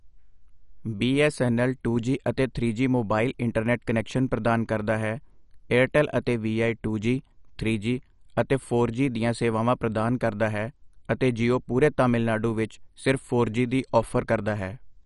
B S N L two G ਅਤੇ three G mobile internet connection ਪ੍ਰਦਾਨ ਕਰਦਾ ਹੈ I ਏਅਰਟੈੱਲ ਅਤੇ V I two G, three G ਅਤੇ four G ਦੀਆਂ ਸੇਵਾਵਾਂ ਪ੍ਰਦਾਨ ਕਰਦਾ ਹੈ ਅਤੇ ਜੀਓ ਪੂਰੇ ਤਾਮਿਲਨਾਡੂ ਵਿੱਚ ਸਿਰਫ਼ ਫੋਰ ਜੀ ਦੀ ਔਫ਼ਰ ਕਰਦਾ ਹੈ।